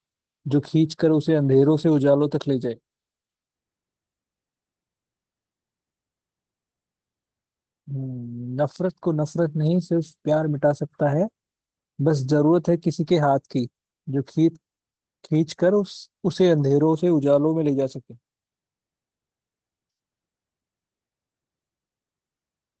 जो खींच कर उसे अंधेरों से उजालों तक ले जाए हम्म, नफरत को नफरत नहीं सिर्फ प्यार मिटा सकता है बस जरूरत है किसी के हाथ की जो खींच खींच कर उस उसे अंधेरों से उजालों में ले जा सके